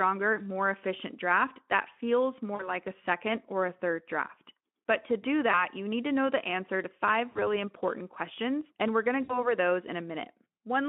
stronger, more efficient draft that feels more like a second or a third draft. But to do that, you need to know the answer to five really important questions, and we're gonna those in a minute. One